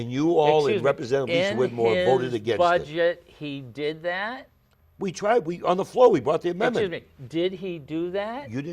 And you all and Representative Lisa Whittemore voted against budget, it. budget, he did that. We tried. We on the floor. We brought the amendment. Excuse me. Did he do that? You